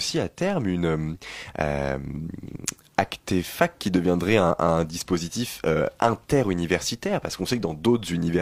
aussi à terme une, Actefac qui deviendrait un, dispositif euh, interuniversitaire, parce qu'on sait que dans d'autres